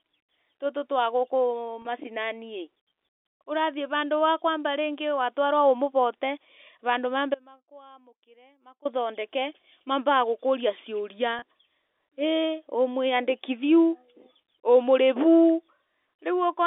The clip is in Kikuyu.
tũtũ twa gũkũ macinani ũrathiĩ ta handũ ha kwamba rĩngĩ watwaro wĩ mũhote, handũ mambe magũthondeke mambaga gũkũria ciũria. ĩĩ wĩ mwĩyandĩkithiyu? wĩ mũrĩhu? Rĩu